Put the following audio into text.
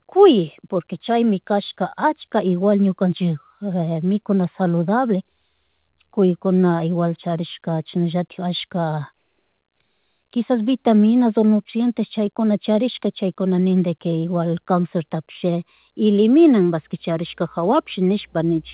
cuy porque chaymi kashka ashka igual ñukanchik mikuna saludable chi cuykuna igual charishka, chishnallatik allshka kisas vitaminas o nutrientes chaykuna charishka chaykuna nen de que igual cancertapish elimina charishka hawapish nishpa ninchih